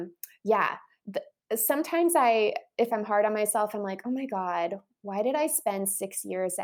yeah. The, sometimes I, if I'm hard on myself, I'm like, oh my god, why did I spend six years